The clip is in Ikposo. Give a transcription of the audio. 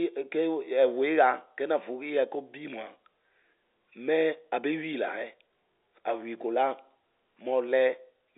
ke ɛωuiɣa kɛnafu ɩɣe kobi mua abeyui laɛ. Aωui kola mɔlɛ